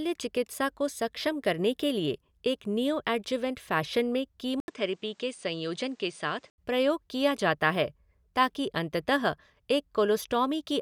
चिकित्सा को सक्षम करने के लिए एक नियोऐड्जुवेंट फ़ैशन में कीमोथेरेपी के संयोजन के साथ प्रयोग किया जाता है, ताकि अंततः एक कोलोस्टॉमी की